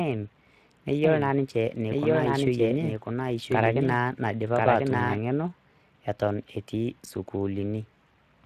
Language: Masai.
neyami neyiolo naa ninche neikunaa ishoi enye nkaraki naa naidipa apa atum ina ng'eno eton etii sukuulini.